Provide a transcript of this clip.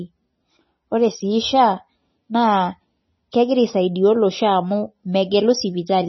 koree siii SHA kegiraaa aisaidia iltunganak amu megelu sipitalii